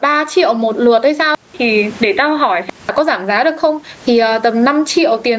3 triệu một lượt hay sao ấy thì để tao hỏi xem là có giảm giá được không thì ờ, tầm 5 triệu